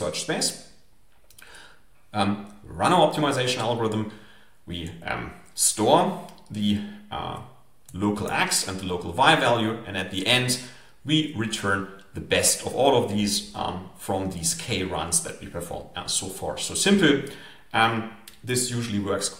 search space, um, run our optimization algorithm, we um, store the uh, local x and the local y value, and at the end, we return the best of all of these um, from these K runs that we perform uh, so far. So simple. Um, this usually works